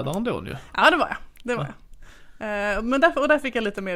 där ändå nu. Ja det var jag. Det var ja. jag. Eh, men därför, och där fick jag lite mer